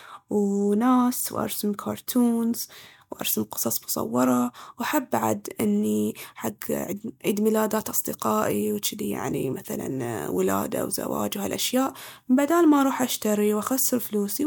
وناس وأرسم كارتونز وأرسم قصص مصورة وأحب بعد إني حتى عيد ميلادات أصدقائي وجدي يعني مثلاً ولادة وزواج وهالأشياء. بدال ما أروح أشتري وأخسر فلوسي،